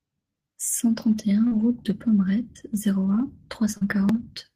cent trente et un route de Pommerette, zéro un, trois cent quarante,